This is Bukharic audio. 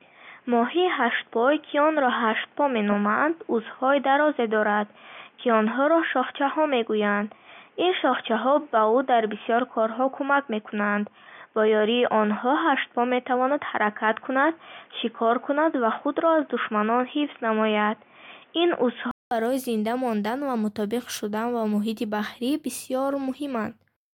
Моҳии хаштпой, ки онро хаштпо ё осминог меноманд, узвҳои дарозе дорад, ки онҳоро шохчаҳо ё шупала мегӯянд. Ин шупалаҳо ба ӯ дар бисёр корҳо кумак мекунанд. Бо ёрии онҳо хаштпо метавонад ҳаракат кунад, шикор кунад ва худро аз душманон ҳифз намояд. Дар ҳар шупала ҳазорон нейронҳои ҳискунанда ҳастанд, ки ба ӯ кӯмак мекунанд муҳити атрофро эҳсос намояд. Ҳаштпо ҳатто метавонад бо шупалаҳояш чизҳоро кушояд. Ин узвҳо барои зинда мондан ва мутобиқ шудан ба муҳити баҳрӣ бисёр муҳиманд.